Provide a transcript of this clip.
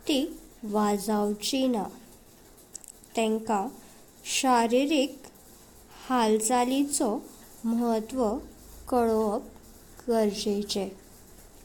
ती वाजवचुनाय। तेंका शारीरिक हालचालीचो महत्वा कलोप गरजेचे।